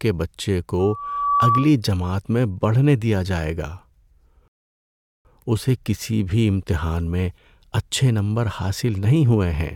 کے بچے کو اگلی جماعت میں بڑھنے دیا جائے گا۔ اسے کسی بھی امتحان میں اچھے نمبر حاصل نہیں ہوئے ہیں۔